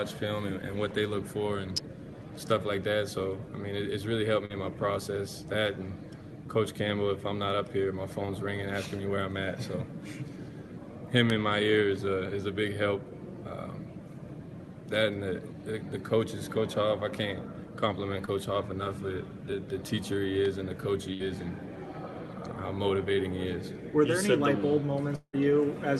film and, and, what they look for and stuff like that. So I mean, it, it's really helped me in my process that and Coach Campbell, if I'm not up here, my phone's ringing asking me where I'm at. So him in my ear is a, is a big help. Um, that and the, the, the, coaches, Coach Hoff, I can't compliment Coach Hoff enough for the, the teacher he is and the coach he is and how motivating he is. Were there you any light bulb moments you as